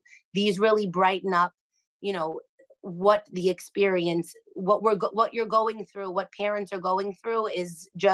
these really brighten up, you know, what the experience, what we're, what you're going through, what parents are going through is